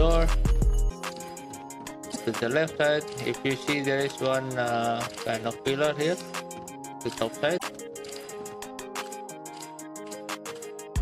door. Go to the left side. If you see there is one uh, kind of pillar here, the top side